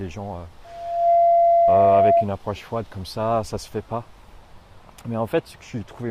des gens avec une approche froide comme ça, ça se fait pas. Mais en fait, ce que je trouvais